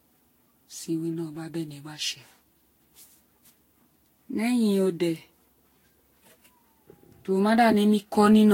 si winó bí énè gba gba tsi ee ní eyin ro de tu wo da nemi ko ní eyin